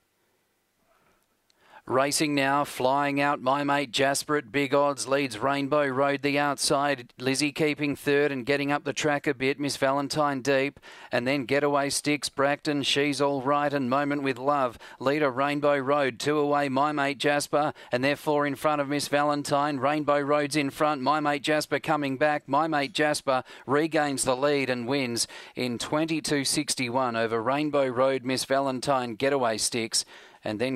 Racing now, flying out, my mate Jasper at big odds leads Rainbow Road the outside. Lizzie keeping third and getting up the track a bit. Miss Valentine deep, and then getaway sticks Bracton. She's all right and moment with love. Leader Rainbow Road two away. My mate Jasper, and therefore in front of Miss Valentine. Rainbow Road's in front. My mate Jasper coming back. My mate Jasper regains the lead and wins in 22.61 over Rainbow Road. Miss Valentine getaway sticks and then